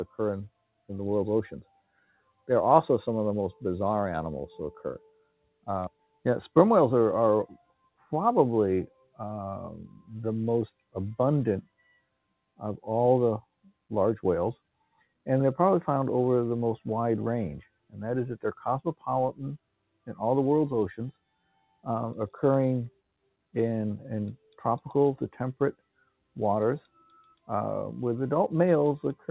occur in, in the world's oceans. They're also some of the most bizarre animals to occur. Uh, yeah, sperm whales are, are probably um, the most abundant of all the large whales, and they're probably found over the most wide range, and that is that they're cosmopolitan in all the world's oceans, um, occurring in, in tropical to temperate waters, uh, with adult males occurring